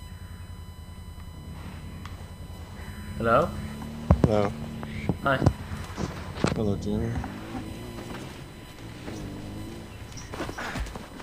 Hello? Hello. Hi. Hello, Jimmy.